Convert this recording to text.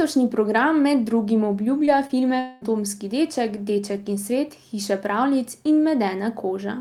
Letošnji program med drugim obljublja filme Fantomski deček, Deček in svet, Hiša pravljic in Medena koža.